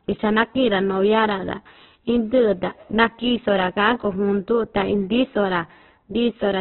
Ichanakiꞌin‑ra novia‑ra ta indɨꞌɨ ta nakiso‑ra kaꞌan kojuntu ta indiso‑ra ndiso‑ra